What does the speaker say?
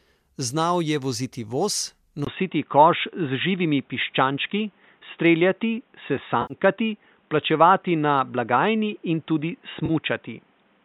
Znal je voziti voz, nositi koš z živimi piščančki, streljati, se sankati, plačevati na blagajni in tudi smučati.